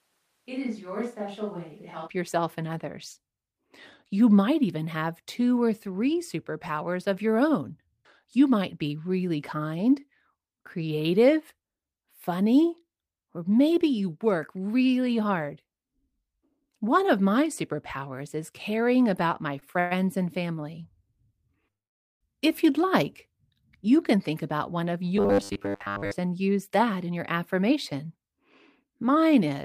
It is your special way to help yourself and others. You might even have two or three superpowers of your own. You might be really kind, creative, funny, or maybe you work really hard. One of my superpowers is caring about my friends and family. If you'd like, you can think about one of your superpowers and use that in your affirmation. Mine